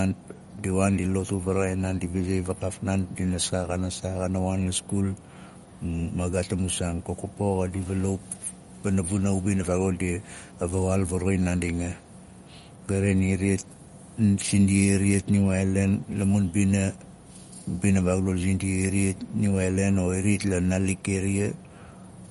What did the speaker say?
naan da- di waan di a lotu varain naandi vazei vakaaf naan dina saa xana saa xara waan la skul ma xa gaat a mu saan kokopo xa divaloup pana vuna a ubina vaaugdul dia a vawaal varawuxin naandi anga. Ga ren iriyat sindia iriyat niu aailan la mun mbina bing vaaugdul zindia iriyat niu aailan o iriyat la naalik eria